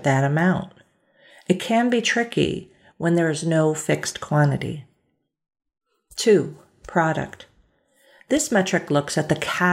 that amount. It can be tricky when there is no fixed quantity. 2 product. This metric looks at the